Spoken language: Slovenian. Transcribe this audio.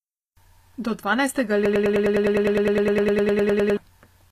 Do dvanajstega